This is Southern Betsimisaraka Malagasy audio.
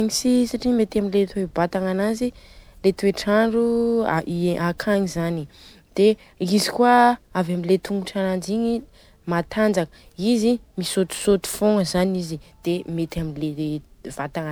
si io satria mety amin'ny le toe-batagna ananjy le toetrandro ie akagny zany. Dia izy koa à avy amin'ny le tongotra ananjy in mantanjaka, izy misôtisôty fogna zany izy dia mety amin'ny le vatagna